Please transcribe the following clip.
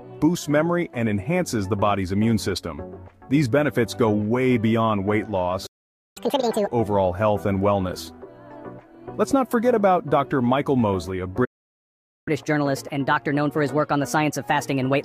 boosts memory, and enhances the body's immune system. These benefits go way beyond weight loss, contributing to overall health and wellness. Let's not forget about Dr. Michael Mosley, a British journalist and doctor known for his work on the science of fasting and weight